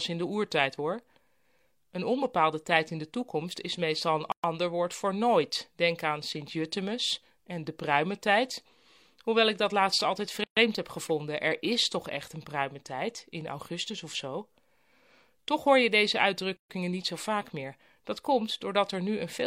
in de oertijd hoor. Een onbepaalde tijd in de toekomst is meestal een ander woord voor nooit. Denk aan Sint-Juttemus en de tijd, Hoewel ik dat laatste altijd vreemd heb gevonden, er is toch echt een tijd in augustus of zo. Toch hoor je deze uitdrukkingen niet zo vaak meer. Dat komt doordat er nu een veel